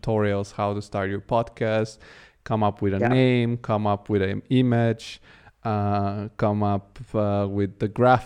tutorials how to start your podcast come up with a yeah. name come up with an image uh, come up uh, with the graphics